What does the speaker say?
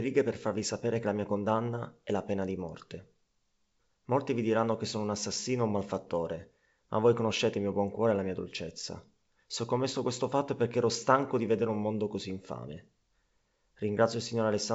righe per farvi sapere che la mia condanna è la pena di morte. Molti vi diranno che sono un assassino o un malfattore, ma voi conoscete il mio buon cuore e la mia dolcezza. So commesso questo fatto perché ero stanco di vedere un mondo così infame. Ringrazio il signor Alessandro